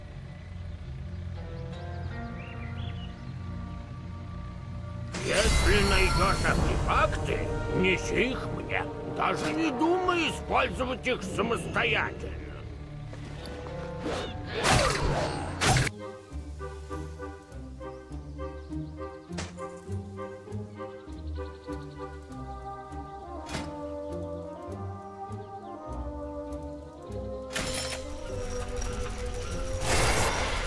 Если найдешь артефакты, неси их мне. Даже не думай использовать их самостоятельно.